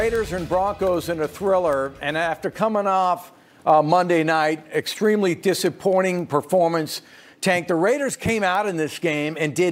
Raiders and Broncos in a thriller, and after coming off uh, Monday night, extremely disappointing performance Tank, the Raiders came out in this game and did